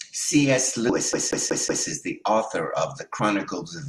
C.S. Lewis is the author of The Chronicles of